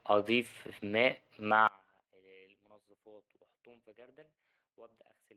وأضيف ماء مع المنظفات وأحطهم في جردل وأبدأ أغسل